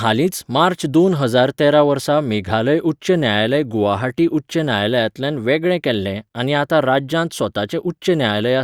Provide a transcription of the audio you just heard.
हालींच मार्च दोन हजार तेरा वर्सा मेघालय उच्च न्यायालय गुवाहाटी उच्च न्यायालयांतल्यान वेगळें केल्लें आनी आतां राज्यांत स्वताचें उच्च न्यायालय